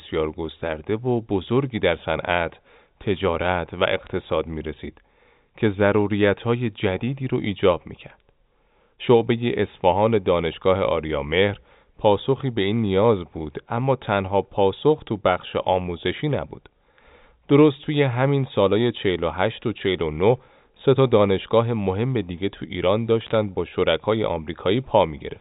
بسیار گسترده و بزرگی در صنعت، تجارت و اقتصاد می رسید که ضروریت های جدیدی رو ایجاب می کرد. شعبه اصفهان دانشگاه مهر پاسخی به این نیاز بود اما تنها پاسخ تو بخش آموزشی نبود. درست توی همین سالای 48 و 49 سه تا دانشگاه مهم دیگه تو ایران داشتند با شرکای آمریکایی پا می گرفتن.